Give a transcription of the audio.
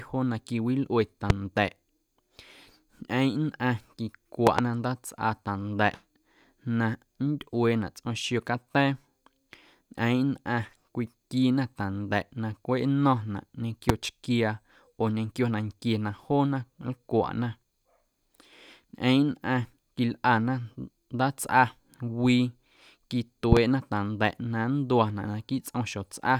joo na quiwilꞌue ta̱nda̱ꞌ ñꞌeeⁿꞌ nnꞌaⁿ quicwaꞌnaꞌ ndaatsꞌa ta̱nda̱ꞌ na nntyꞌueenaꞌ tsꞌom xiocata̱a̱, ñꞌeeⁿꞌ nnꞌaⁿ cwitquiina ta̱nda̱ꞌ na cweꞌ nno̱ⁿnaꞌ ñequio chquiaa oo ñequio nanquie na joona nlcwaꞌna, ñꞌeeⁿ nnꞌaⁿ quilꞌana ndaatsꞌa wii quitueeꞌna ta̱nda̱ꞌ na nntuanaꞌ naquiiꞌ tsꞌom xjotsꞌa